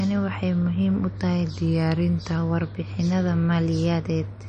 Tani waxay muhiim u tahay diyaarinta warbixinnada maaliyadeed.